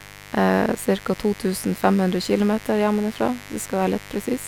Cirka to tusen fem hundre kilometer hjemmefra, hvis vi skal være litt presis.